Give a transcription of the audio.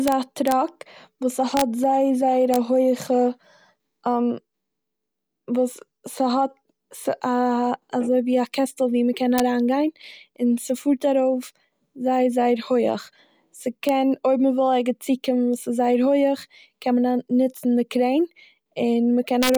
א טראק וואס ס'האט זייער זייער א הויעכע וואס ס'האט ס'א- אזויווי א קעסטל וואו מ'קען אריין, און ס'פארט ארויף זייער זייער הויעך. ס'קען- אויב מ'וויל ערגעץ צוקומען און ס'זייער הויעך קען מען נ- נוצן די קרעין און מ'קען